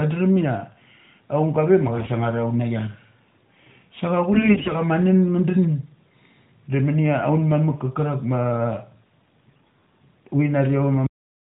dremia aung garema cha sungar authaiar. Sa cha chule sa cha ma nunnga dun da munia aun mamuk kakarak ma uthi nari ava matha suvtha